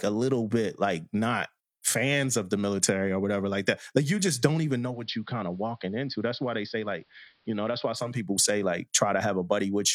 a little bit like not fans of the military or whatever like that. Like you just don't even know what you kind of walking into. That's why they say like, you know, that's why some people say like try to have a buddy with